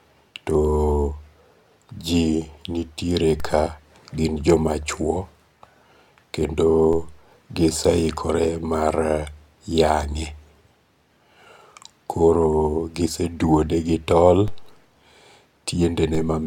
to ji nitiere ka gin jomachuo, kendo giseikore mar yange', koro giseduode gi tol tiendege